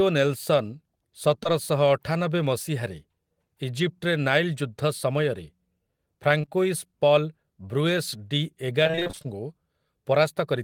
Nelson ସତରଶହ ଅଠାନବେ ମସିହାରେ ଇଜିପ୍ଟରେ ନାଇଲ୍ ଯୁଦ୍ଧ ସମୟରେ ଫ୍ରାଙ୍କୋଇସ୍ ପଲ୍ ବ୍ରୁୟେସ୍ ଡି'ଏଗାଲିୟର୍ସଙ୍କୁ ପରାସ୍ତ